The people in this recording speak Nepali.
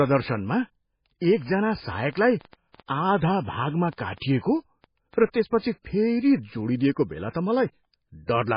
प्रदर्शनमा एकजना सहायकलाई आधा भागमा काटिएको र त्यसपछि फेरि जोडिदिएको बेला त मलाई डर